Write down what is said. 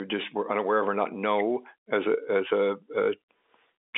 just were unaware of or not know as a as a, a